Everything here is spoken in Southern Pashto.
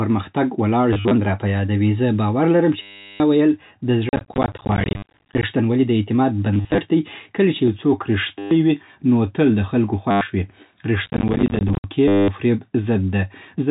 پر حقيقت ولاړ ژوند راپه یادوي. زه باور لرم چې ویل د زړه قوت غواړي. رښتينولي د اعتماد بنسټ دی. کله چې یو څوک رښتينی وي، نو تل د خلکو خوښ وي. رښتينولي د دوکې فریب ضد ده. زه